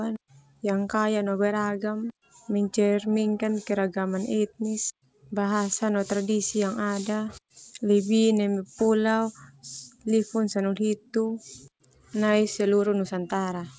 yang kaya no beragam, mencerminkan keragaman etnis, bahasa no tradisi yang ada lebih neme pulau lifun sana hulu hitu nai seluruh nusantara.